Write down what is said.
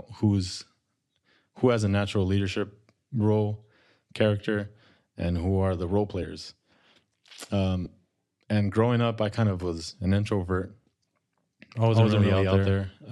who's who has a natural leadership role, character, and who are the role players. Um, and growing up, I kind of was an introvert. I wasn't really out there.